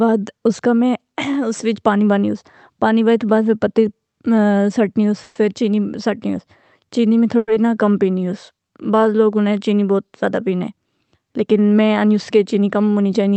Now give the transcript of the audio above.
بعد اس کا میں اس وچ پانی پونیوس۔ پانی بائ توں بعد فر پتے سٹنیوس، فر چینی سٹنیوس۔ چینی میں تھوڑی نہ کم پینی یوس۔ بعض لوگ ہونے چینی بہت زیادہ پینے۔ لیکن میں اخنیوس کہ چینی کم ہونی چائنی۔